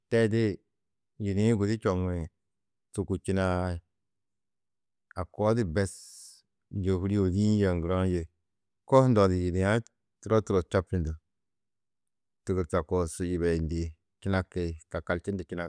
tedi yidiĩ gudi čoŋi tûku činai. A koo di bes čôhuri ôdi-ĩ yê aŋguru-ã yê ko hundɑ͂ du yidia turo turo du čabčundu tigirtu a koo su yibeyindi, činaki, takalčundu činaki,